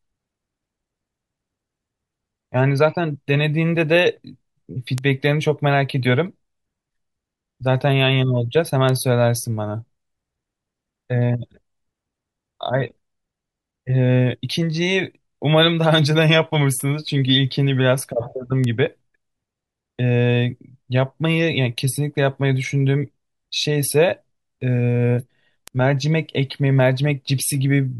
Yani zaten denediğinde de feedbacklerini çok merak ediyorum. Zaten yan yana olacağız. Hemen söylersin bana. Ee, ay, e, ikinciyi umarım daha önceden yapmamışsınız. Çünkü ilkini biraz kaptırdım gibi. e, yapmayı yani kesinlikle yapmayı düşündüğüm şey ise e, mercimek ekmeği, mercimek cipsi gibi